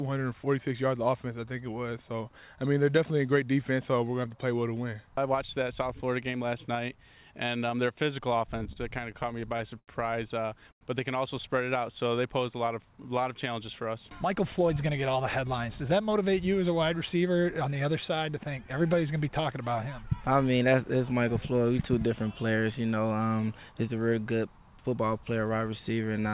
246 yards of offense, I think it was. So, I mean, they're definitely a great defense, so we're going to have to play well to win. I watched that South Florida game last night, and um, their physical offense that kind of caught me by surprise, uh, but they can also spread it out, so they pose a lot of a lot of challenges for us. Michael Floyd's going to get all the headlines. Does that motivate you as a wide receiver on the other side to think everybody's going to be talking about him? I mean, that's, that's Michael Floyd. We two different players, you know. Um, he's a real good football player, wide receiver, and